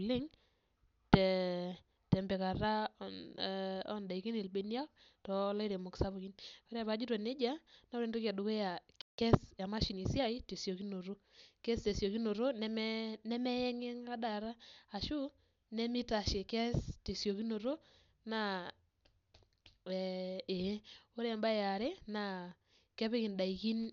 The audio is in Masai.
oleng',tembikata ondaikin ilbeniak too lairemok sapukin. Ore paajito nejia, ore entoki edukuya keas imashini esiai tesiokinoto, keas tesiokinoto nemeyankinyanka dakata, ashu neme taishe keas tesiokinoto naa ee. Ore embae eare naa kepik